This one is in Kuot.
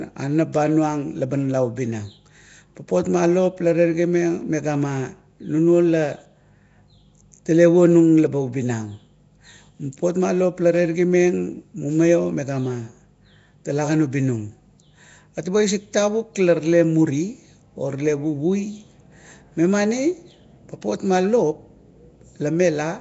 anap ba nuang na ba nala ubiang. Papot ma lop la terigimeng megana nunula tale vonung leba ubiang. Papot ma lop la terigimeng mumaio megana talagan ubi nung. Atabo isik tavuk la tale muri, o tale puvui, mani papot ma lop la mela